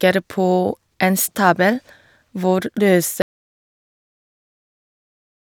på en stabel hvor løse